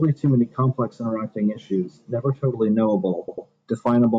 too many complex interacting issues, never totally knowable, definable